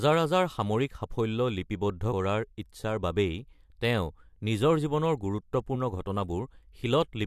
ৰাজৰাজৰ সামৰিক সাফল্য লিপিবদ্ধ কৰাৰ ইচ্ছাৰ বাবেই তেওঁ নিজৰ জীৱনৰ গুৰুত্বপূৰ্ণ ঘটনাবোৰ শিলত